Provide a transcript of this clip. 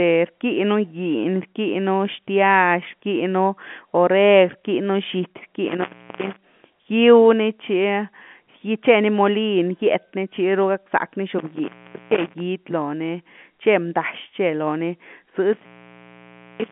rquí nú giny, rquí nú xtiax, rquí nú oreg, rquí nú xity, rquí gi´w ni tchi tche ni molin, gyet ni tchiru gackzack ni gidy lo ni tche bndax tche lo ni, zëzy